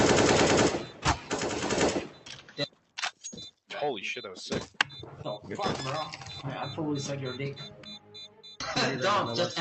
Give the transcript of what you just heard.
Holy shit, that was sick. Oh, fuck, bro. I, I probably said your dick. Don't, just